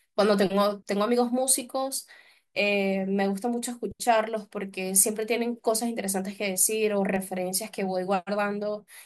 Cuando tengo, tengo amigos músicos, eh, me gusta mucho escucharlos porque siempre tienen cosas interesantes que decir o referencias que voy guardando